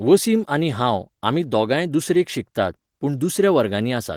वसीमआनी हांव, आमी दोगांय दुसरेक शिकतात, पूण दुसऱ्या वर्गांनी आसात.